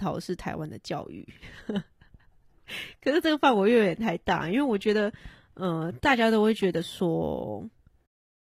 讨是台湾的教育，可是这个范围又有点太大，因为我觉得，呃，大家都会觉得说，